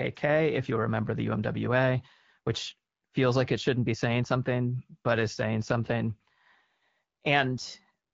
KKK, if you remember the UMWA, which feels like it shouldn't be saying something, but is saying something. And